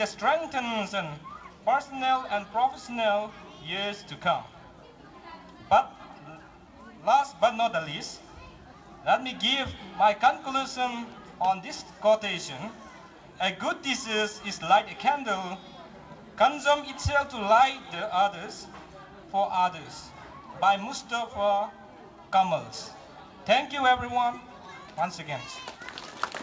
a strengthened personal and professional years to come. But last but not the least, let me give my conclusion on this quotation. A good teacher is like a candle, consume itself to light the others for others by Mustafa Kamals. Thank you everyone, once again.